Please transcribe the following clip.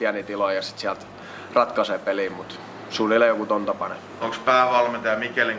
pieniä tiloja ja sitten sieltä ratkaisee peliin, mutta suunnilleen joku ton tapainen. Onko päävalmentaja Mikelin